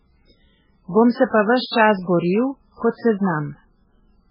Bom se pa ves čas boril, kot se znam.